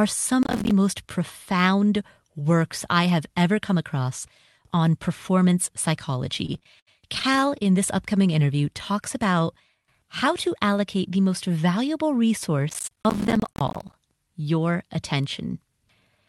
some of the most profound works I have ever come across on performance psychology. Cal, in this upcoming interview, talks about how to allocate the most valuable resource of them all your attention.